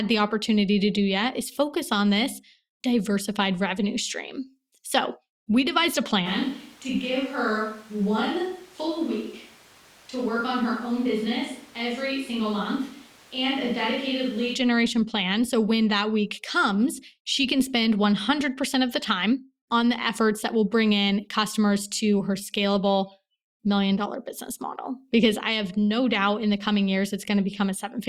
the opportunity to do yet is focus on this diversified revenue stream. So, we devised a plan to give her one full week to work on her own business every single month and a dedicated lead generation plan. So when that week comes, she can spend 100% of the time on the efforts that will bring in customers to her scalable million dollar business model. Because I have no doubt in the coming years, it's going to become a seven